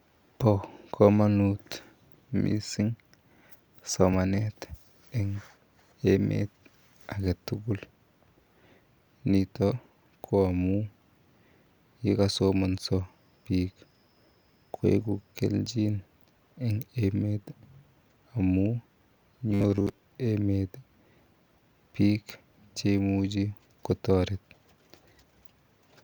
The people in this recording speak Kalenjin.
Bokomonut mising somanet eng emet aketukul nito ko amun yekosomonso biik koibu kelchin en emet amun nyoru emet biik cheimuchi kotoret,